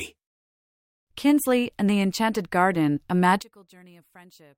Kinsley and the Enchanted Garden: A Magical Journey of Friendship.